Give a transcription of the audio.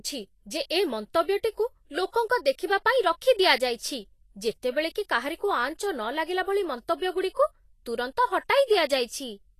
ଯେ ଏ ମନ୍ତବ୍ୟଟିକୁ ଲୋକଙ୍କ ଦେଖିବା ପାଇଁ ରଖିଦିଆଯାଇଛି, ଯେତେବେଳେ କି କାହାରିକୁ ଆଞ୍ଚ ନ ଲାଗିଲା ଭଳି ମନ୍ତବ୍ୟଗୁଡ଼ିକୁ ତୁରନ୍ତ ହଟାଇ ଦିଆଯାଇଛି!